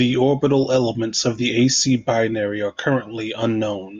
The orbital elements of the A-C binary are currently unknown.